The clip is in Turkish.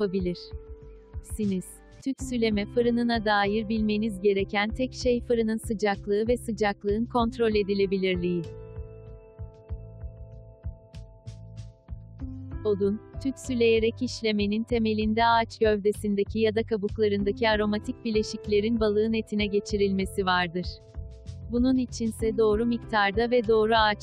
yapabilirsiniz. Tütsüleme fırınına dair bilmeniz gereken tek şey fırının sıcaklığı ve sıcaklığın kontrol edilebilirliği. odun, tütsüleyerek işlemenin temelinde ağaç gövdesindeki ya da kabuklarındaki aromatik bileşiklerin balığın etine geçirilmesi vardır. Bunun içinse doğru miktarda ve doğru